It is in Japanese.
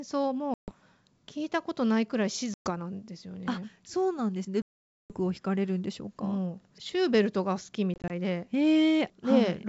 奏も聞いたことないくらい静かなんですよね。えー、そうなんですね曲を弾かれるんでしょうか、うん、シューベルトが好きみたいで,、えー、で、はい、